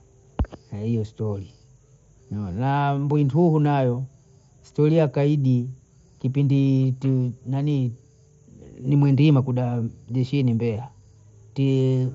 hiyo stori naona, wa mbwituhu nao stori ya kaidi kipindi ti nanii nimwendine kuda jeshini Mbeya ti